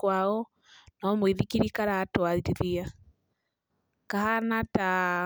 kwao, no mũithikiri karatwarithia. Kahana ta